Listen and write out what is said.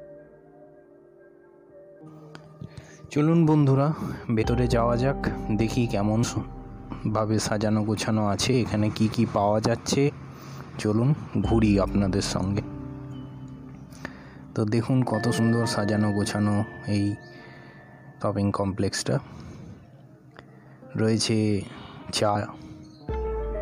চলুন বন্ধুরা ভেতরে যাওয়া যাক দেখি কেমন ভাবে সাজানো গোছানো আছে এখানে কি কি পাওয়া যাচ্ছে চলুন ঘুরি আপনাদের সঙ্গে তো দেখুন কত সুন্দর সাজানো গোছানো এই শপিং কমপ্লেক্সটা রয়েছে চা